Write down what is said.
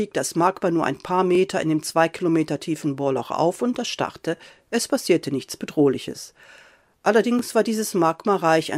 das Magma nur ein paar Meter in dem zwei Kilometer tiefen Bohrloch auf und das starrte. Es passierte nichts Bedrohliches. Allerdings war dieses Magma reich an